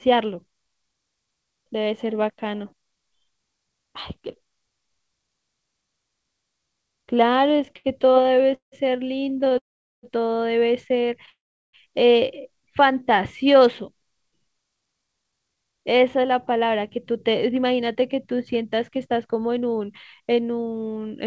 presenciarlo, debe ser bacano. Ay, que- claro, es que todo debe ser lindo, todo debe ser eh, fantasioso. Esa es la palabra, que tú te, imagínate que tú sientas que estás como en un, en un,